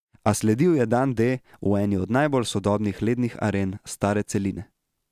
A sledil je dan D v eni od najbolj sodobnih lednih aren stare celine.